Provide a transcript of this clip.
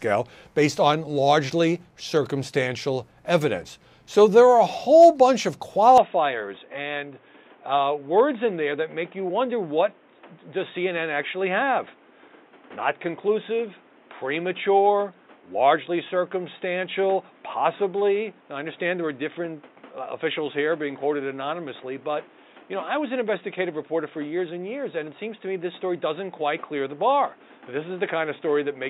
Moscow based on largely circumstantial evidence. So there are a whole bunch of qualifiers and uh, words in there that make you wonder what does CNN actually have? Not conclusive, premature, largely circumstantial, possibly. Now, I understand there are different uh, officials here being quoted anonymously, but you know, I was an investigative reporter for years and years, and it seems to me this story doesn't quite clear the bar. This is the kind of story that makes